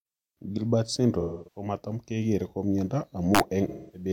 Gilbert syndrome komatam kekeree ko miondo amun eng' atebet